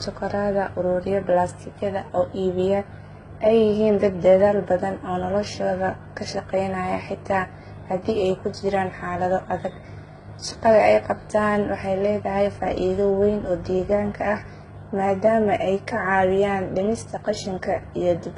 chokoraada ururiya balaastikada oo iibiya ay yihiin dad dadaal badan oo noloshooda ka shaqaynaya xitaa haddii ay ku jiraan xaalado adag. Shaqada ay qabtaan waxay leedahay faa’iido weyn oo deegaanka ah maadaama ay ka caawiyaan dhimista qashinka iyo dib